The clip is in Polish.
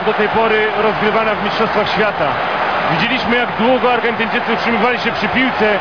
do tej pory rozgrywana w Mistrzostwach Świata. Widzieliśmy, jak długo Argentyńczycy utrzymywali się przy piłce